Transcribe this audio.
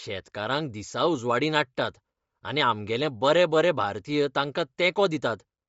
शेतकारांक दिसाउजवाडीं नाडटात. आनी आमगेले बरे बरे भारतीय तांकां तेंको दितात.